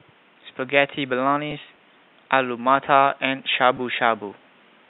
Spaghetti Bolognese Alu Matar and Shabu Shabu